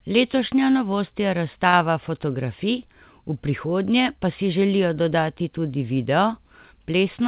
Letošnja novost je razstava fotografij, v prihodnje pa si želijo dodati tudi video, plesno